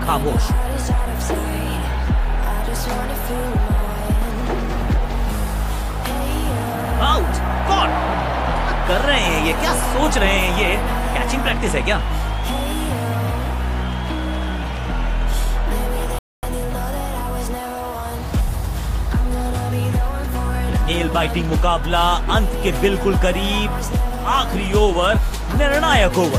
खामोश आउट कर रहे हैं ये क्या सोच रहे हैं ये कैचिंग प्रैक्टिस है क्या नेल बाइटिंग मुकाबला अंत के बिल्कुल करीब आखिरी ओवर निर्णायक ओवर